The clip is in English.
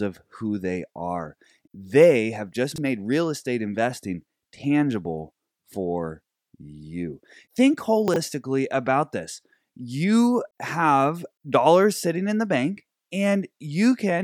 of who they are they have just made real estate investing tangible for you. Think holistically about this. You have dollars sitting in the bank, and you can